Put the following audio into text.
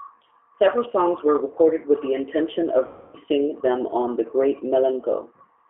Several songs were recorded with the intention of releasing them on "The Great Milenko".